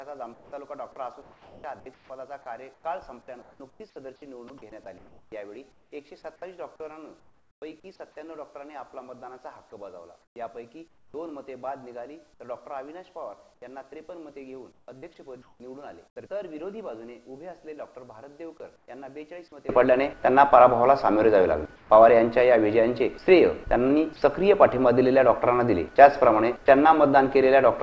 जामखेड तालुका doctor असोसिएशनच्या अध्यक्षपदाचा कार्यकाळ संपल्यानं नुकतीच सदरची निवडणूक घेण्यात आली होती यावेळी एकशे सत्तावीस डॉक्टरांपैकी सत्त्याण्णव डॉक्टरांनी आपला मतदानाचा हक्क बजावला यापैकी दोन मते बाद निघाली तर डॉक्टर अविनाश पवार यांना त्रेपन्न मते घेऊन अध्यक्षपद निवडून आले तर, तर विरोधी बाजूने उभे असलेले डॉक्टर भारत देवकर यांना बेचाळीस मते पडल्याने त्यांना पराभवाला सामोरे जावे लागले पवार यांच्या या विजयांचे श्रेय त्यांनी सक्रिय पाठिंबा दिलेल्या डॉक्टरांना दिले त्याचप्रमाणे त्यांना मतदान केलेल्या